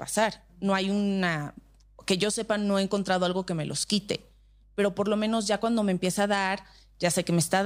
pasar. No hay una, que yo sepa, no he encontrado algo que me los quite. Pero por lo menos ya cuando me empieza a dar, ya sé que me está